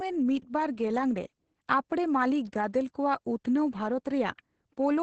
ᱢᱤᱫᱼᱵᱟᱨ ᱜᱮᱞᱟᱝ ᱨᱮ, ᱟᱯᱲᱮ ᱢᱟᱞᱤᱠ ᱜᱟᱫᱮᱞ ᱠᱚᱣᱟᱜ ᱩᱛᱱᱟᱹᱣ ᱵᱷᱟᱨᱚᱛ ᱨᱮᱭᱟᱜ ᱯᱳᱞᱳᱨᱮ